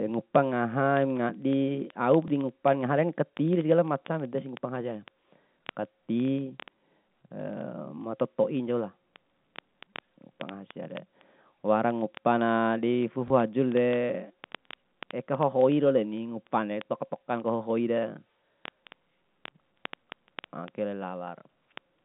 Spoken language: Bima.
ngupa ngaha aim ngadi, au dingupan ngahare kati segala macam edesi ngupa ngaha siare. Kati ma toi toi ncaulah, ngupa ngaha siare, wara ngupana di fu'u fu'u hajude, eko hohoi rauni ngupanare, totokan hohoire e kelelawar.